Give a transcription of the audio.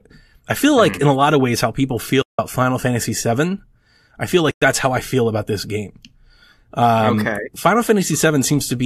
I feel like mm-hmm. in a lot of ways how people feel about Final Fantasy VII, I feel like that's how I feel about this game. Um, okay. Final Fantasy VII seems to